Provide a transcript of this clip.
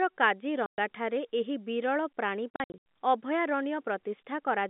କାଜିରଙ୍ଗାଠାରେ, ଏହି ବିରଳ ପ୍ରାଣୀ ପାଇଁ, ଅଭୟାରଣ୍ୟ ପ୍ରତିଷ୍ଠା